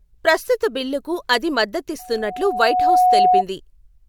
ప్రస్తుత బిల్లుకు అది మద్దతిస్తున్నట్లు వైట్హౌస్ తెలిపింది.